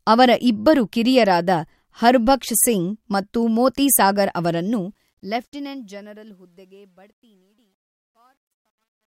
ಅವರ ಇಬ್ಬರು ಕಿರಿಯರಾದ ಹರ್ಬಕ್ಷ್ ಸಿಂಗ್ ಮತ್ತು ಮೋತಿ ಸಾಗರ್ ಅವರನ್ನು ಲೆಫ್ಟಿನೆಂಟ್ ಜನರಲ್ ಹುದ್ದೆಗೆ ಬಡ್ತಿ ನೀಡಿ ಕಾರ್ಪ್ಸ್